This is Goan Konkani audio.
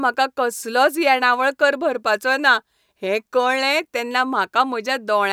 म्हाका कसलोच येणावळ कर भरपाचो ना हें कळ्ळें तेन्ना म्हाका म्हज्या